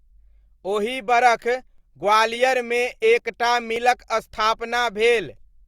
ओही बरख ग्वालियरमे एक टा मिलक स्थापना भेल।